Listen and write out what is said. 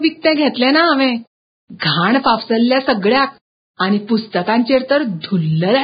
विकतें घेतलें ना हावें. घाण फाफसल्या सगळ्याक आनी पुस्तकांचेर तर धुल्ल